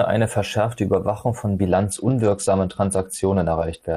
eine verschärfte Überwachung von bilanzunwirksamen Transaktionen erreicht